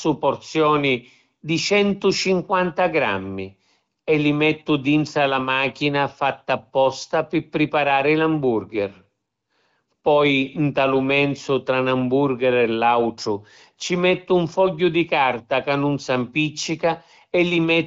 porzioni di centucinquanta grammi e li mettu dintra la màchina fatta apposta pi priparari l’amburgher. Poi nta lu menzu tra ‘n amburgher e l’àutru ci mettu un fogghiu di carta ca nun s’ampìccica e li mettu